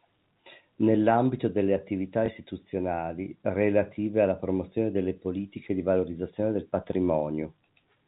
Nell'ambito delle attività istituzionali relative alla promozione delle politiche di valorizzazione del patrimonio.